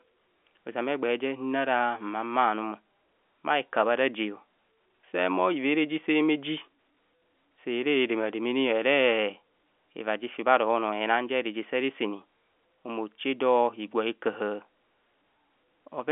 ozama egba je nu ara mma mma num bha he ka bhe ara je sehumo ivere ji sehumk eji sere edema demene ere eva ji efi bharohon enom ji reje sa re sene ohumo oshe dor higwa ekaya